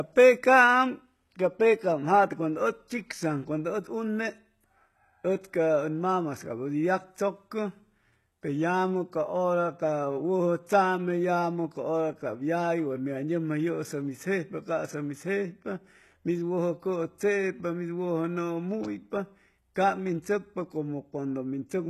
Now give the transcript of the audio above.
pecaam ca pecam jate cuando ʉ chigzaŋ cuando ʉd une ʉd ca ʉn mamas ʉdi yagchʉcʉ pe yamʉ ca hora ca wʉjʉ tzame yamʉ ca hʉra cap yagui wa mi nʉnja yʉsa mid jejpa ca'sa mid jejpa mid wʉjʉ kʉ chepa mid wʉjʉ nʉʉmuypa cap min chʉcpa como cuando min